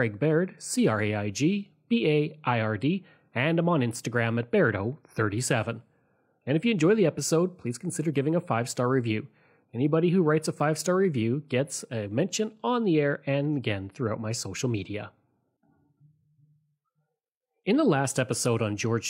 Craig Baird, C R A I G B A I R D, and I'm on Instagram at Bairdo37. And if you enjoy the episode, please consider giving a five star review. Anybody who writes a five star review gets a mention on the air and again throughout my social media. In the last episode on George